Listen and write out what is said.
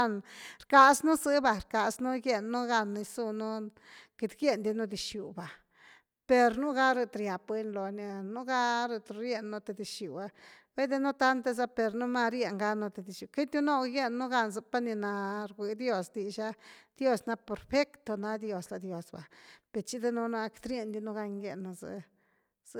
gan, rcas nú zëva rcasnu gieñnu gan gisunu, queity gieñdi nú duxiu va per núga lat riab buny lo ni, núga lat rieñnu th dixiu’e, baide no tant’e za per rieñganu th dixiu, queitiu nó gieñnu gan zapa ni na, rgui dios dix ah, dios ah perfecto na dios la dios va, per chi danun queity riendi un gan rieñnu zë, sety